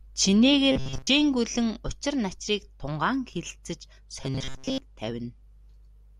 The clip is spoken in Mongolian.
Чинээгээр хичээнгүйлэн учир начрыг тунгаан хэлэлцэж, сонирхлыг тавина.